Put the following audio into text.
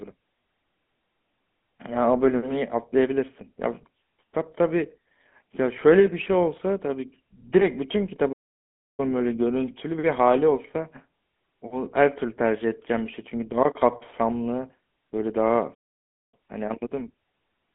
Ya o bölümü atlayabilirsin. Ya kitap tabii ya şöyle bir şey olsa tabii ki- direkt bütün kitabın böyle görüntülü bir hali olsa o her türlü tercih edeceğim bir şey. Çünkü daha kapsamlı böyle daha hani anladım.